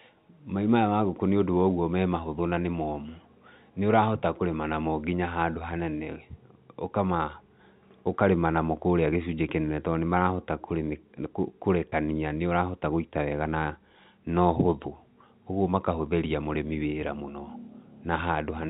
mai maya ma ngũkũ nĩũndũ wa ũguo me mahũthũ na nĩ momũ, nĩ ũrahota kũrĩma namo nginya handũ hanene ũkama ũkarĩma namo kũrĩa gĩcunjĩ kĩnene, tondũ nĩ marahota kũrĩmĩka kũrĩmĩkania, nĩ ũrahota gũita wega na na ũhũthũ, ũguo makahũthĩria mũrĩmi wĩra mũno na handũ